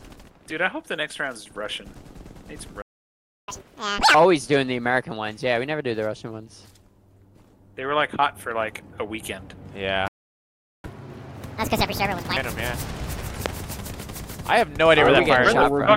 Dude, I hope the next round is Russian. I need some Russian. Yeah. We are always doing the American ones. Yeah, we never do the Russian ones. They were like hot for like a weekend. Yeah. That's because every server was playing them, yeah. I have no idea where, where that fire shot Where the fuck